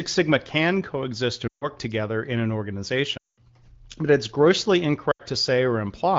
six sigma can coexist and work together in an organization. But it's grossly incorrect to say or imply